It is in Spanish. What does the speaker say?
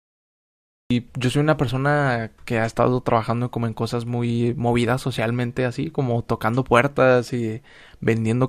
yo soy una persona que ha estado trabajando como en cosas muy movidas socialmente, así como tocando puertas y vendiendo